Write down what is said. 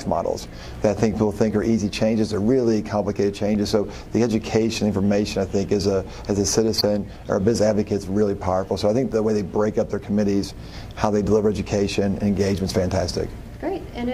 models that I think people think are easy changes are really complicated changes. So the education information I think, as a, as a citizen or a business advocate is really powerful. So I think the way they break up their committees, how they deliver education and engagement is fantastic. Great. And